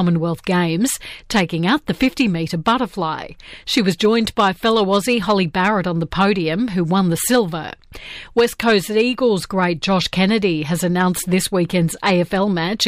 Commonwealth Games, taking out the 50 metre butterfly. She was joined by fellow Aussie Holly Barratt on the podium, who won the silver. West Coast Eagles great Josh Kennedy has announced this weekend's AFL match